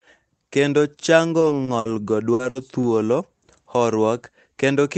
Kendo chango ng�olgo dwaro thuolo, horuok, kendo